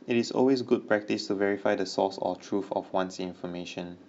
it is always good practice to verify the source or truth of one's information